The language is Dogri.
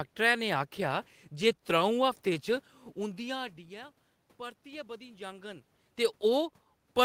डाक्टरै ने आखेआ जे त्र'ऊं हफ्तें च उंʼदियां हड्डियां परतियै बधी जाङन ते ओह्